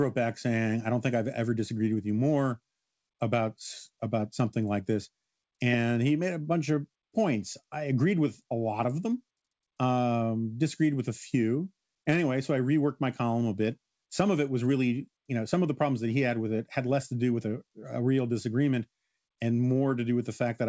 wrote back saying, "I don't think I've ever disagreed with you more about about something like this." And he made a bunch of points. I agreed with a lot of them, um, disagreed with a few. Anyway, so I reworked my column a bit. Some of it was really, you know, some of the problems that he had with it had less to do with a, a real disagreement and more to do with the fact that